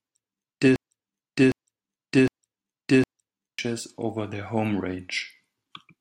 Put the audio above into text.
niches over their home range.